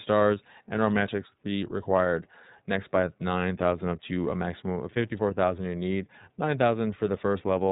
stars and or match XP required. Next by 9,000 up to a maximum of 54,000 you need. 9,000 for the first level,